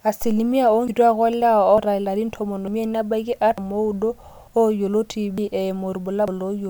asilimia oonkituaak olewa oota ilarin tomon oimiet nebaiki artam ooudo ooyiolo tb eimu irbulabul